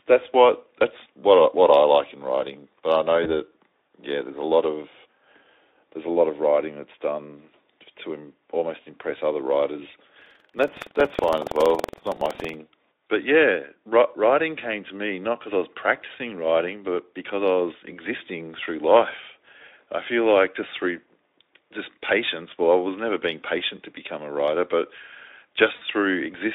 that's what that's what I, what I like in writing. But I know that yeah, there's a lot of there's a lot of writing that's done to Im- almost impress other riders. And that's that's fine as well. It's not my thing. But yeah, writing came to me not because I was practicing writing, but because I was existing through life. I feel like just through just patience. Well, I was never being patient to become a writer, but just through